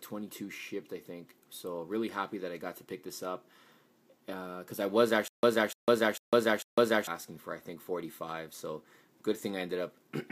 22 shipped. I think so. Really happy that I got to pick this up because uh, I was actually asking for I think 45. So good thing I ended up